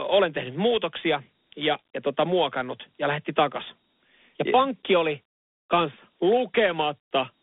olen tehnyt muutoksia ja, ja tota, muokannut ja lähetti takaisin. Ja, Je- pankki oli kans lukematta